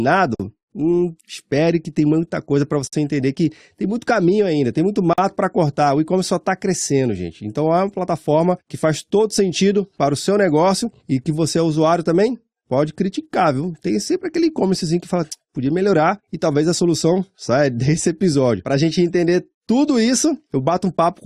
dominado, hum, espere que tem muita coisa para você entender que tem muito caminho ainda, tem muito mato para cortar. O e-commerce só está crescendo, gente. Então é uma plataforma que faz todo sentido para o seu negócio e que você é usuário também pode criticar, viu? Tem sempre aquele e-commercezinho que fala, podia melhorar e talvez a solução saia desse episódio. Para a gente entender tudo isso, eu bato um papo